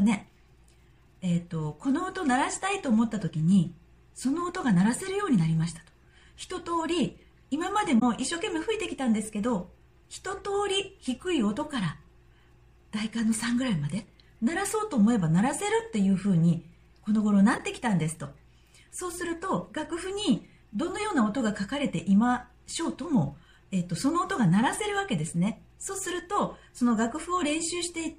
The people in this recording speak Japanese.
ねえっ、ー、とこの音鳴らしたいと思った時にその音が鳴らせるようになりましたと一通り今までも一生懸命吹いてきたんですけど一通り低い音から大寒の3ぐらいまで鳴らそうと思えば鳴らせるっていうふうにこの頃なってきたんですとそうすると楽譜にどのような音が書かれていましょうとも、えっと、その音が鳴らせるわけですねそうするとその楽譜を練習してい